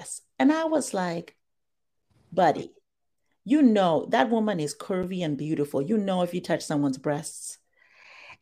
And I was like, buddy, you know that woman is curvy and beautiful. You know if you touch someone's breasts.